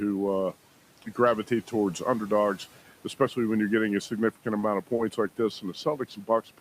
to uh, gravitate towards underdogs, especially when you're getting a significant amount of points like this. And the Celtics and Bucks